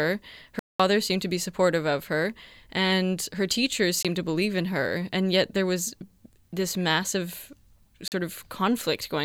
her, her father seemed to be supportive of her, and her teachers seemed to believe in her and yet there was this massive sort of conflict going